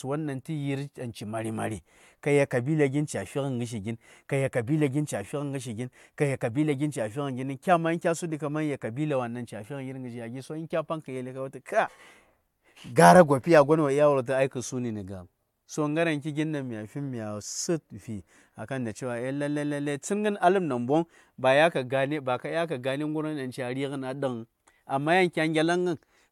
gin ca fingən ngərshi gi kya sungədi kaman yel kabila ŋwai ma mari ka wultu gara gopi ya don wo səŋ a ləb namboŋ ba ka dya kə gane ngərwon nən amma yan kya ŋelangən